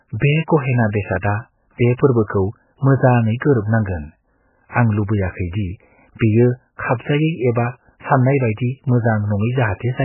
बे गहेना बेसादआ बे फोर्बोखौ मोजाङै गोरोबनांगोन। आं लुबैयाखै दि बेयो खाबजायै एबा साननाय बायदि मोजां नङै जाहाते